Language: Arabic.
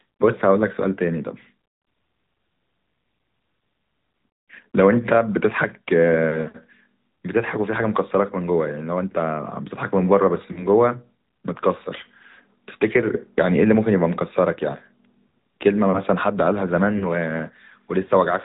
بص هقول لك سؤال تاني طب لو انت بتضحك بتضحك وفي حاجه مكسراك من جوه يعني لو انت بتضحك من بره بس جوه متكسر تفتكر يعني ايه اللي ممكن يبقى مكسرك يعني كلمة مثلا حد قالها زمان و... ولسه وجعاك